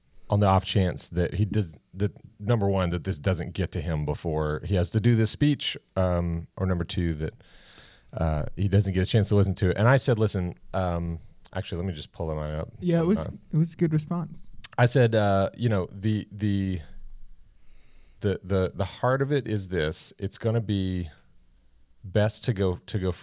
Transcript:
on the off chance that he does that number one that this doesn't get to him before he has to do this speech, um, or number two that uh, he doesn't get a chance to listen to it. And I said, listen, um, actually, let me just pull mine up. Yeah, so, it was it was a good response. I said, uh, you know, the the the the the heart of it is this: it's going to be best to go to go